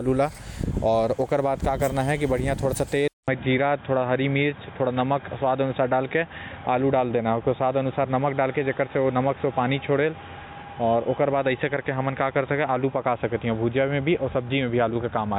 म बना लेना